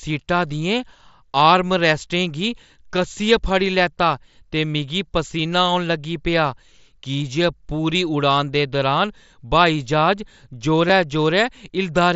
सीटा दियें आर्मरैस्टें गी कस्सियै फड़ी लैता ते मिगी पसीना औन लगी पेआ की जे पूरी उड़ान दे दरान ब्हाई ज्हाज जोरै-जोरै हिलदा